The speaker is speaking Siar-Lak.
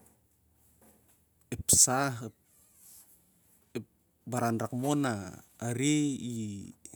sa ep baran rak mo na i